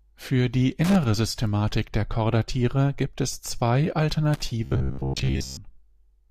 Für die innere Systematik der Chordatiere gibt es zwei alternative Hypothesen.